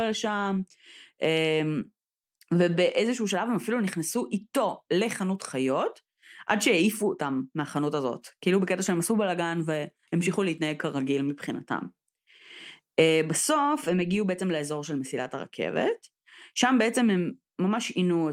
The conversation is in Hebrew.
לשם. אמ, ובאיזשהו שלב הם אפילו נכנסו איתו לחנות חיות, עד שהעיפו אותם מהחנות הזאת. כאילו בקטע שהם עשו בלאגן והמשיכו להתנהג כרגיל מבחינתם. אה, בסוף הם הגיעו בעצם לאזור של מסילת הרכבת, שם בעצם הם ממש עינו